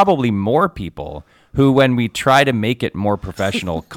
probably more people who, when we try to make it more professional,